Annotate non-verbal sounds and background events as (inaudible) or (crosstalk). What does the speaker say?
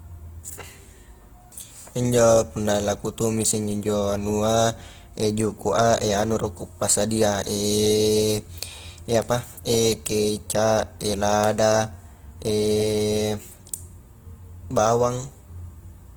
(hesitation) injo punna la kutumisi i injo anua, (hesitation) juku a, (hesitation) anu ro kupassadia (hesitation) apa, (hesitation) kecap, (hesitation) lada, (hesitation) bawang.